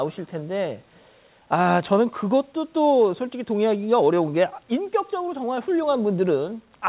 나오실 텐데 아 저는 그것도 또 솔직히 동의하기가 어려운 게 인격적으로 정말 훌륭한 분들은